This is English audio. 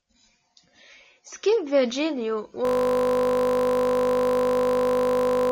Skip Virgilio was